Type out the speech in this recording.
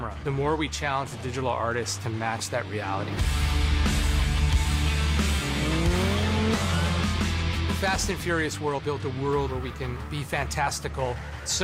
the more we challenge the digital artists to match that reality. The Fast and Furious world built a world where we can be fantastical. So